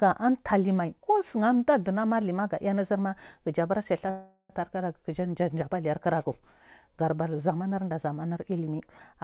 antalma kusu amda ɗunama hima ga aiynuzirma kiya bura ɗhetu arkiragu kyanyajam bali arkiregu gaɗabar zir mawana janga illimi